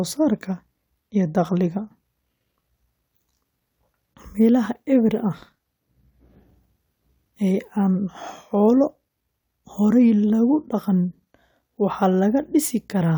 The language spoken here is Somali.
sosarka iyo daqliga melaha ewer aah ee an xolo horey logudaqan waxa lagadisi kara